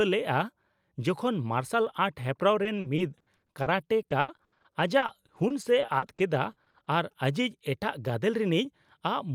ᱞᱮᱜᱼᱟ ᱡᱚᱠᱷᱚᱱ martial art ᱦᱮᱯᱨᱟᱣ ᱨᱮᱱ ᱢᱤᱫ ᱠᱟᱨᱟᱴᱮᱠᱟ ᱟᱡᱟᱜ ᱦᱩᱸᱥᱼᱮᱟᱫ ᱠᱮᱫᱟ ᱟᱨ ᱟᱹᱡᱤᱡ ᱮᱴᱟᱜ ᱜᱟᱫᱮᱞ ᱨᱤᱱᱤᱡᱼᱟᱜ